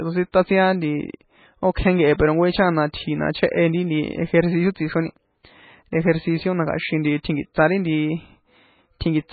tsotsítan sin á nti ókjé nkehe pero nkojin chajan itji̱ na chjéhe ejercicio tsixroni ejercicio na kja̱xin tjinkiṭsa ri nti tjinkiṭsa